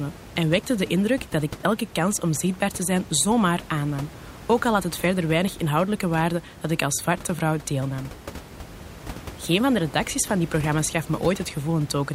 en wekte de indruk dat ik elke kans om zichtbaar te zijn zomaar aannam, ook al had het verder weinig inhoudelijke waarde dat ik als zwarte vrouw deelnam. Geen van de redacties van die programma's gaf me ooit het gevoel een token